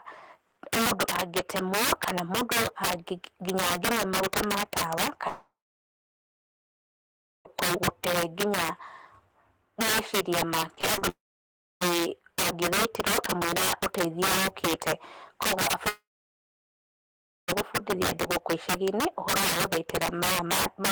mũndũ gũtemwo kana mũndũ nginya angĩtemwo kana mũndũ nginya angĩnyua maguta ma tawa kana gũte meciria make ũndũ angĩthĩitĩrwo kamũira kamũira ũteithio ũkĩte, kwoguo abitha kũbundithia andũ gũkũ icagiinĩ ũhoro wa gũthaitĩra